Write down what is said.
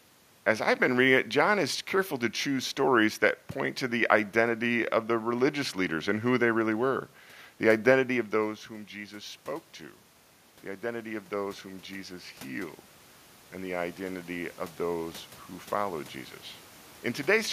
As I've been reading it, John is careful to choose stories that point to the identity of the religious leaders and who they really were, the identity of those whom Jesus spoke to, the identity of those whom Jesus healed, and the identity of those who followed Jesus. In today's